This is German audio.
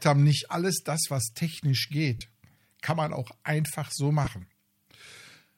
haben, nicht alles das, was technisch geht, kann man auch einfach so machen.